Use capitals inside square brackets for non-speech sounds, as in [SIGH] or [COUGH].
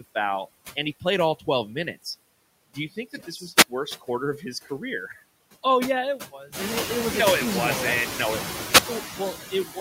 foul, and he played all 12 minutes. Do you think that yes. this was worst quarter of his career? [LAUGHS] Oh yeah, it was, and it, it was. No, it wasn't. Right? No, it wasn't. It well, it